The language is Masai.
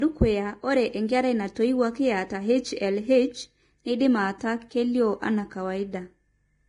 tedukuya, ore engerai natoiwuoki eata HLHS neidim ataa kelioo anaa kawaida.